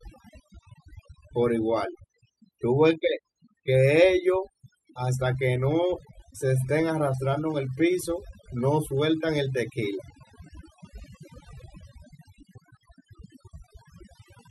por igual. tuve que, que ellos, hasta que no se estén arrastrando en el piso, no sueltan el tequila.